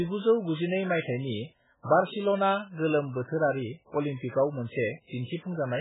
1992 मायथाइनि बार्सिल'ना गोलोम बोथोरारि अलिम्पिकाव मोनसे दिन्थिफुंजानाय